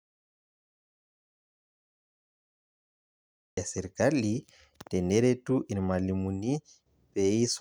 esirkali teneretu irmalimuni